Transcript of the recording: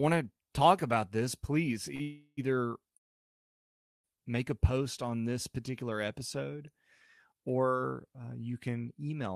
want to talk about this, please either make a post on this particular episode or uh, you can email